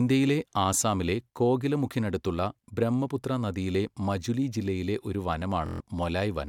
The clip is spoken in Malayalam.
ഇന്ത്യയിലെ ആസാമിലെ കോകിലമുഖിനടുത്തുള്ള ബ്രഹ്മപുത്ര നദിയിലെ മജുലി ജില്ലയിലെ ഒരു വനമാണ് മൊലായ് വനം.